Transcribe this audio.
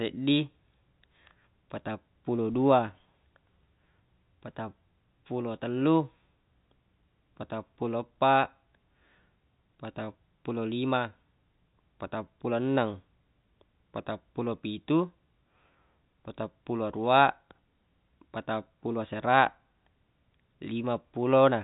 seddi patappulo dua patappulo tellu patappulo eppa patappulo lima patappulo enneng patappulo pitu patappulo aruwa patappulo asera limappulona